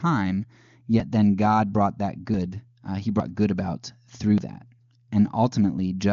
time yet then God brought that good uh, he brought good about through that and ultimately